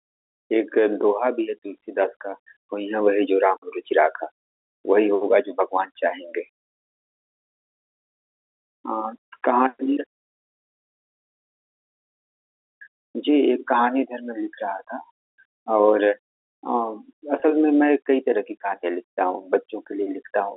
एक दोहा भी है तुलसीदास का वही है वही जो राम रुचि राखा वही होगा जो भगवान चाहेंगे आ, कहानी जी एक कहानी इधर में लिख रहा था और आ, असल में मैं कई तरह की कहानियां लिखता हूँ बच्चों के लिए लिखता हूँ